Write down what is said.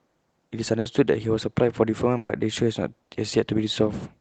IT is understood that he has applied for deferment but the issue has yet to be resolved